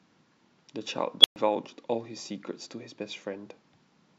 the child divulged all his secrets to his best friend